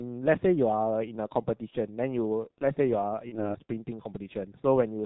when let's say you're in a competition then you let's say you're in sprinting competition so when you